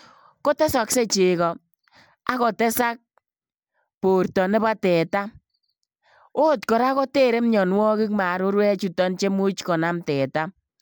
kotesokee cheko ak kotesak borto nebo teta, oot koraa kotere marurechuton mionuokik chemuch konam teta,